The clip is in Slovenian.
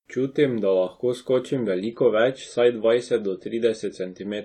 Čutim, da lahko skočim veliko več, vsaj dvajset do trideset centimetrov.